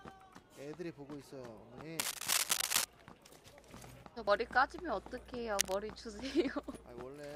애들이 보고 있어요, 어머니. 저 머리 까지면 어떡해요. 머리 주세요. 원래